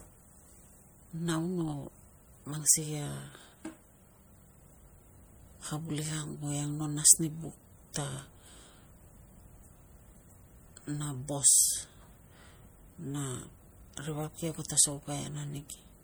Nau no mang sikei a kavulik voiang no nas ni buk ta na bos na ri vap ki ago ta saupai an anig